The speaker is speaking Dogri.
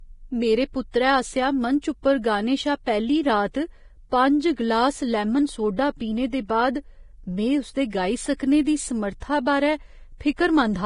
मेरे पुत्तरै आसेआ मंच उप्पर गाने शा पैह्ली राती पंज ग्लास लैमन सोडा पीने दे बाद में उसदे गाई सकने दी समर्था बारै फिकरमंद